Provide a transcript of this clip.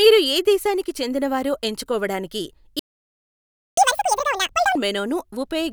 మీరు ఏ దేశానికి చెందినవారో ఎంచుకోవడానికి ఈ వరుసకు ఎదురుగా ఉన్న పుల్ డౌన్ మెనూను